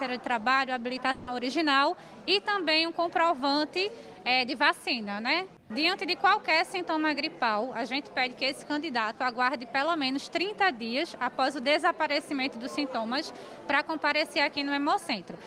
de trabalho, habilitação original e também um comprovante é, de vacina, né? Diante de qualquer sintoma gripal, a gente pede que esse candidato aguarde pelo menos 30 dias após o desaparecimento dos sintomas para comparecer aqui no Hemocentro.